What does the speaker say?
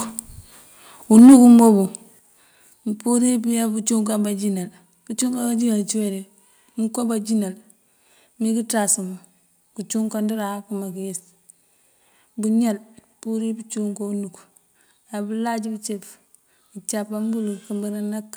Unuk mobύ mёёmpurir kaya bёconkan bánjínal. Bёconkan bánjínal acíwe; mёёnko bánjinal mύumí kёţásёmun kёcunkёndёran akuba kёyёs: bёñal apurir kaconkan unuk, bёёláj kёcáapaambёl kёёkёmbёlan dí